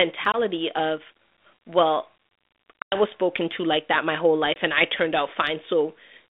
mentality of, well, was spoken to like that my whole life and I turned out fine, so